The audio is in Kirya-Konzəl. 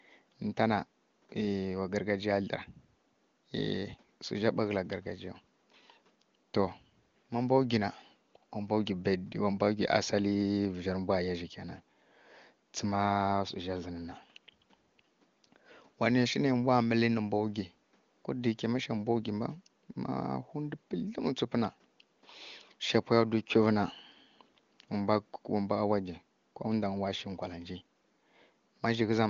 nintana wa gargajiya dlǝra ehh suzja ɓa kǝla gargajiyau to ma bwa wgi na to wa mbwa wgi assali vǝzjarǝ mbwa yazjirǝ kennan tsǝma suzjzi nina wana shi ne mbwa mǝli nǝ mbwa wgi ko da yake ma zje mbwa dwu maa ma hundǝ pǝdlǝmǝ wtsupǝ na zje pwaya wgi kwivǝ na wa mba waji kowundangy wa shi nkwalanji ma zji ghǝza